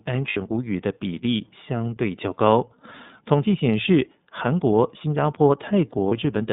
安全无虞的比例相对较高。统计显示。韩国、新加坡、泰国、日本